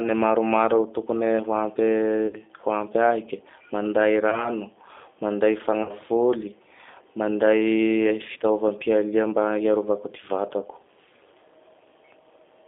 maromaro tokone ho ampe ho ampy ahike; manday rano; manday fanafoly; manday fitaovam-pialia mba iarovako ty vataoko.